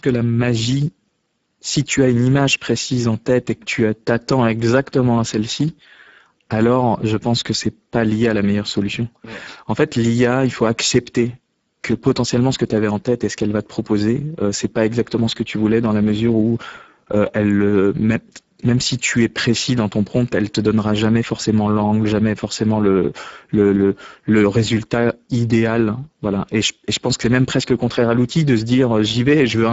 que la magie, si tu as une image précise en tête et que tu t'attends exactement à celle-ci, alors je pense que c'est pas l'IA la meilleure solution. En fait, l'IA, il faut accepter que potentiellement ce que tu avais en tête et ce qu'elle va te proposer, euh, c'est pas exactement ce que tu voulais dans la mesure où euh, elle, euh, même si tu es précis dans ton prompt, elle te donnera jamais forcément l'angle, jamais forcément le, le, le, résultat idéal. Voilà. Et je, je pense que c'est même presque contraire à l'outil de se dire euh, j'y vais et je veux un